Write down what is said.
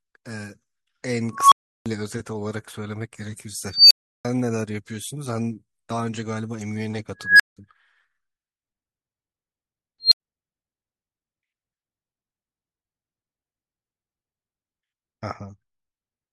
E, en haliyle özet olarak söylemek gerekirse. Sen neler yapıyorsun? Sen daha önce galiba MUN'e katılmıştın. Aha.